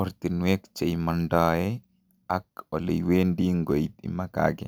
ortinwek che imandae ak oleiwendi nkoit imakake